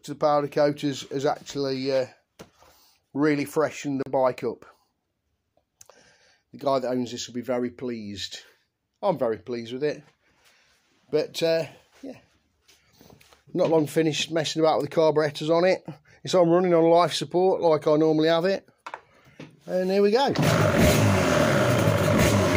to the powder coaters has actually uh, really freshened the bike up the guy that owns this will be very pleased. I'm very pleased with it. But uh, yeah, not long finished messing about with the carburetors on it. It's on running on life support like I normally have it. And here we go.